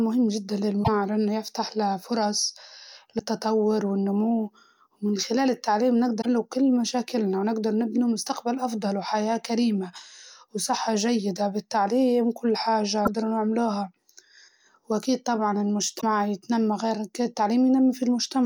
مهم جداً للمجتمع لأنه يفتح له فرص للتطور والنمو، ومن خلال النعليم نقدر نحلوا كل مشكلنا ونقدر نبنوا مستقبل أفضل وحياة كريمة، وصحة جيدة بالتعليم كل حاجة نقدروا نعملوها، وأكيد طبعاً المجتمع يتنمى غير التعليم ينمي في المجتمع